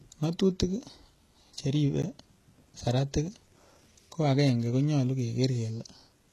ng'atutik cheribei saratik ko agenge konyolu keker kele